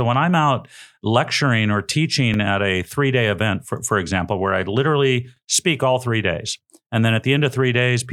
when I'm out lecturing or teaching at a 3-day event for, for example where I literally speak all 3 days, and then at the end of three days,